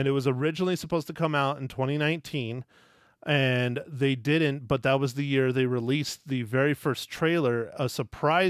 it was originally supposed to come out in 2019 and they didn't, but that was the year they released the very first trailer, a surprise